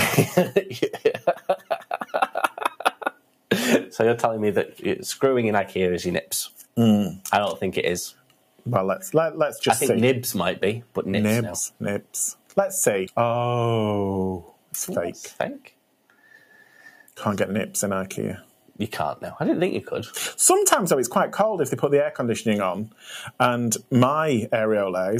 Okay. so you're telling me that screwing in IKEA is your nips? Mm. I don't think it is. Well, let's let, let's just. I think see. nibs might be, but nips. Nibs, no. nibs. Let's see. Oh, it's Ooh, fake. Fake. Can't get nips in IKEA. You can't now. I didn't think you could. Sometimes, though, it's quite cold if they put the air conditioning on and my areoles.